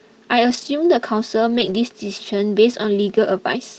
I assume the council made this decision based on legal advice